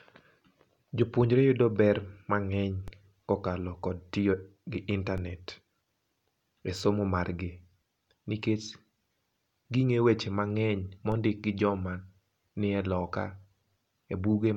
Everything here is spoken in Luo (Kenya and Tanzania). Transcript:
Jopuonjre yudo ber mang'eny ko okalo kod tiyo gi internet e somo margi nikech gi ng'e weche mang'eny mo ondik gi jo ma ni e loka e buge